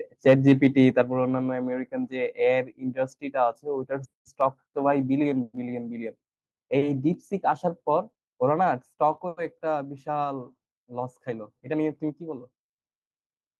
chat GPT তারপর অন্যান্য American যে এর ইন্ডাস্ট্রিটা আছে ওইটার স্টক তো ভাই বিলিয়ন বিলিয়ন বিলিয়ন এই ডিপসিক আসার পর ওরা না স্টকও একটা বিশাল লস খাইলো এটা নিয়ে তুমি কি বলো